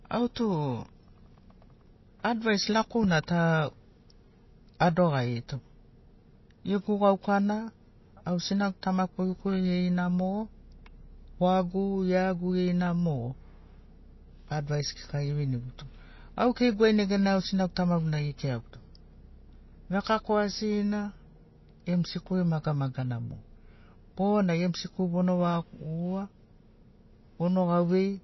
Au tu edvais lakouna ta adogarito gegu gauka na au sinagu tamagu korikori geri na mogo wagu iaiagu geri na mogo edvais kika giviniguto. Au keiguai neganai au sinagu tamagu na gikiraguto vekako asigina gemu sikuri magamaga na mogo bo na gemu sikuri bona vaga gugurua bono gauvei